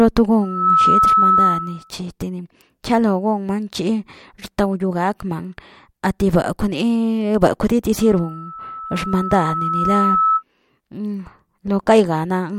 rot gon shet xmandad nicheteni, yalongon manchi rtawyogakma ati bekwꞌni bekwdi dijeron xmandad dila lokaygalan